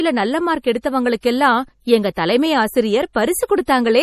நல்ல மார்க் எடுத்தவங்களுக்கெல்லாம் எங்க தலைமை ஆசிரியர் பரிசு கொடுத்தாங்களே...